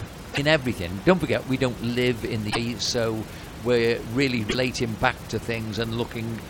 in everything. Don't forget, we don't live in UK, so we're really relating back to things and looking